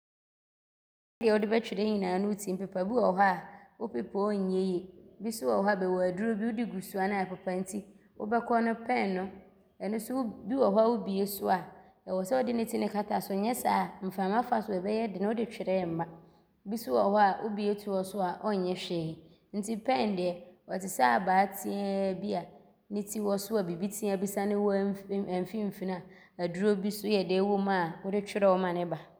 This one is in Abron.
deɛ wode bɛtwerɛ nyinaa ne wotim pepa. Bi wɔ hɔ a, wopepa a ɔnyɛ yie, bi so wɔ hɔ a, bɛwɔ aduro bi wode gu so a ne aapepa nti wobɛkɔ no twerɛdua no, bi wɔ hɔ wobie so a ɔwɔ sɛ wode ne ti no kata so nyɛ saa mframa fa so a, ɔbɛyɛ den wode twerɛ a ɔmma. Bi so wɔ hɔ a, wobie to hɔ so a, ɔnyɛ hwee nti twerɛdua deɛ, ɔte sɛ abaa tea bi a ne ti wɔ so a, bibi tea bi sane wɔ amfimfini a aduro bi so wom a wode twerɛ a, ɔma no ba.